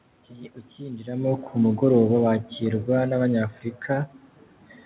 Ukiyinjiramo ku mugoroba, wakirwa n’abanyafurika